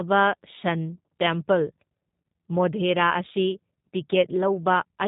ꯁꯟ temple, Modhera ꯑꯁꯤ ticket ꯂꯧꯕ